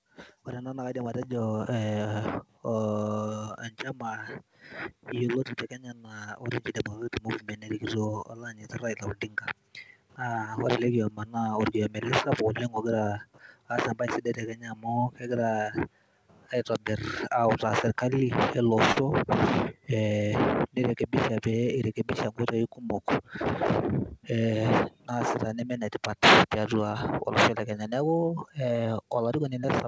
Ore ena naidima atejo ee ee enchama yioloti te kenya anaa orange democratic movement erikitok oloanyiti Raila Odinga naa ore ele kiama naa orkiama ele sapuk oleng ota em party sapuk tekenya aa kegira aitobir autaa serkali eleosho e ni rekebisha pei rekebisha nkoitoi kumok ee naasita nemetipat teleosho le kenya, neaku e olarikoni ele